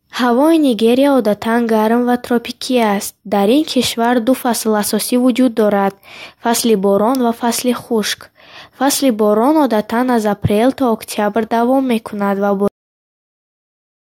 Ҳавои Нигерия одатан гарм ва тропикӣ аст. Дар ин кишвар ду фасл асосӣ вуҷуд дорад: фасли борон ва фасли хушк. Фасли борон одатан аз апрел то октябр давом мекунад ва